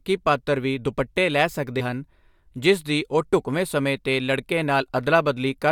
ਬਾਕੀ ਪਾਤਰ ਵੀ ਦੁਪੱਟੇ ਲੈ ਸਕਦੇ ਹਨ, ਜਿਸ ਦੀ ਉਹ ਢੁਕਵੇਂ ਸਮੇਂ ਤੇ ਲੜਕੇ ਨਾਲ ਅਦਲਾਬਦਲੀ ਕਰ